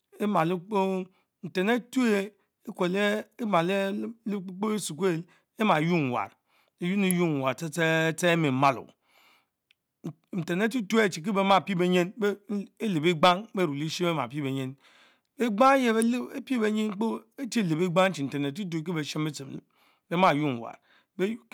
emalo-kpo nten atue ekuele, emale bekpekpeesuknel ema per quen nowar, equen quen nuwar the tse tser imiemalo nten atutue aré kie beh ma pie benim, elep egbang berue leone beh ma pich benyin, Egbang yie beh pie laen-imkpo fshie lep Egbang Kil be shen bitcham ben nwar ma nyen